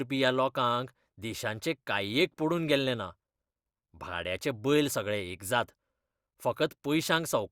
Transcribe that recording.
करपी ह्या लोकांक देशाचें कांय एक पडून गेल्लें ना. भाड्याचे बैल सगळे एकजात. फकत पयशांक